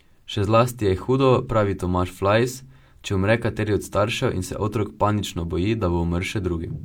Še zlasti je hudo, pravi Tomaž Flajs, če umre kateri od staršev in se otrok panično boji, da bo umrl še drugi.